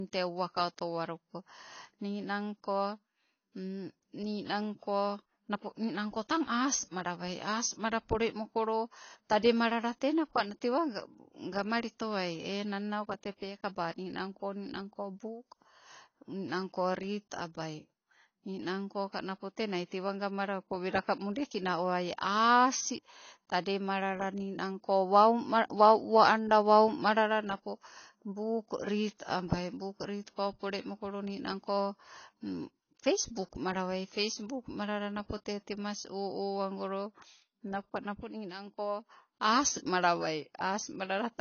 tee uwaka oto waluko ninanko, ninangko napo ni nangko tang asimalawai. asimala pole mokolo tade malala, te napoka tewa gamalitoai enang nauka tee peekaba ninangko, ninangko buk ninanko rit abai, ninanko ka napo tenia tewa gamalinoko welaka mudekina owai. Asii tademalala ninangko wau mal wau uwa anda wau malala napo buk rit abai, buk rit ko pole mokolo ninanko pesbuk malawai. Pesbuk malala napo tee temas o o wagolo, nap napo ninanko asimalawai asmalala